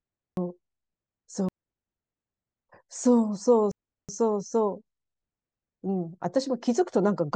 そう。そうそうそうそう。うん。私も気づくとなんかガ